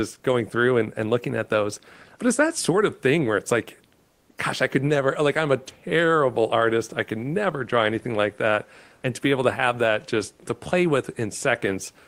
just going through and, and looking at those. But it's that sort of thing where it's like, gosh, I could never, like, I'm a terrible artist. I could never draw anything like that. And to be able to have that just to play with in seconds